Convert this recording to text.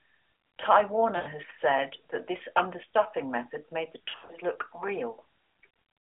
Ty Warner has said that this understuffing method made the toys look "real".